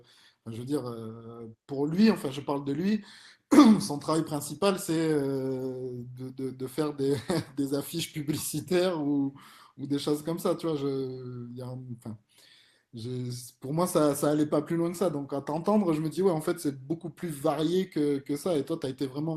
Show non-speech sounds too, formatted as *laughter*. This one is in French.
enfin, je veux dire, euh, pour lui, enfin je parle de lui, son travail principal, c'est euh, de, de- de faire des, *laughs* des affiches publicitaires ou, ou des choses comme ça, tu vois. Je, il y a un- enfin, j'ai- pour moi, ça, ça allait pas plus loin que ça. Donc, à t'entendre, je me dis, ouais, en fait, c'est beaucoup plus varié que, que ça. Et toi, t'as été vraiment,